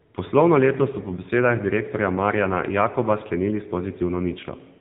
Poslovno leto so po besedah direktorja Marjana Jakoba sklenili s pozitivno ničlo.